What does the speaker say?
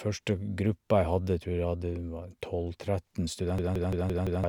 første gruppa jeg hadde tror jeg hadde det var en tolv tretten studenter